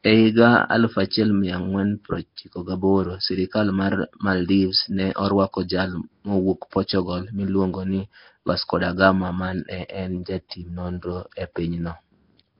E higa 1498, sirkal mar Maldives ne orwako jal mawuok Portugal miluongo ni Vasco da Gama, ma ne en jatim nonro e pinyno.